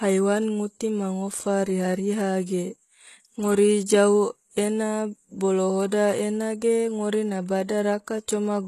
haiwan nguti ma ngofa riha riha ge, ngori jau ena bolo hoda ena ge ngori na bada raka coma